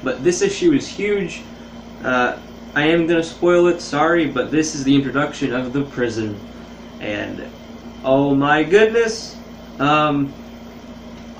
but this issue is huge. Uh, I am going to spoil it, sorry, but this is the introduction of the prison. And, oh my goodness! Um,